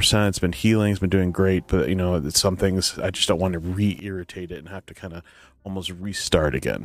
It's been healing, it's been doing great, but you know, some things I just don't want to re irritate it and have to kind of almost restart again.